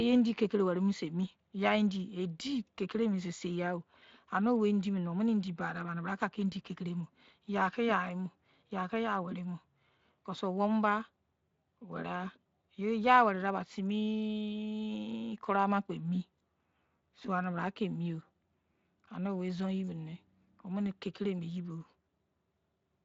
emi edi kekire misei seigha. Ane wir indi mini oh omini indi bai donba yai ke yai mo because owumuba werigha yei yai weridabo timi kurai ama kpo emi so anibrakemi yo anewei izon yei minine omini kekiremoyinuyo